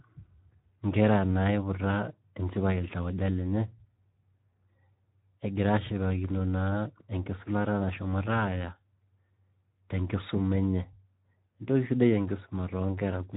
nkera naaiputa enchipai iltauja lenye, egira aashipakino naa enkisulata naa nashomo aaya, tenkisuma enye. entoki sidai enkisuma too nkera